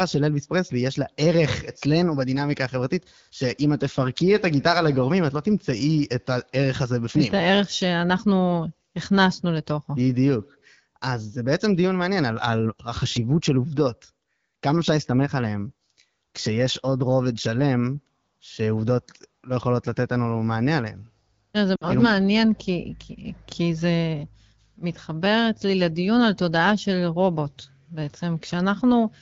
של אלוויס פרסלי, יש לה ערך אצלנו בדינמיקה החברתית, שאם את תפרקי את הגיטרה לגורמים, את לא תמצאי את הערך הזה בפנים. את הערך שאנחנו הכנסנו לתוכו. בדיוק. אז זה בעצם דיון מעניין על, על החשיבות של עובדות. כמה אפשר להסתמך עליהן, כשיש עוד רובד שלם, שעובדות לא יכולות לתת לנו מענה עליהן. לא, זה מאוד כאילו... מעניין, כי, כי, כי זה מתחבר אצלי לדיון על תודעה של רובוט, בעצם. כשאנחנו...